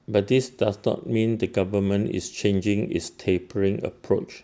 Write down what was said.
but this does not mean the government is changing its tapering approach